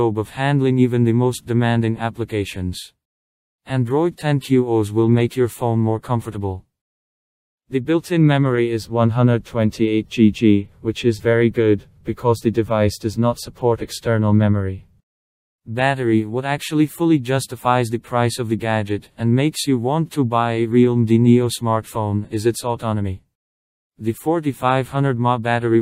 job of handling even the most demanding applications. Android 10 QoS will make your phone more comfortable. The built-in memory is 128GB, which is very good, because the device does not support external memory. Battery What actually fully justifies the price of the gadget, and makes you want to buy a Realme GT Neo smartphone, is its autonomy. The 4500 mAh battery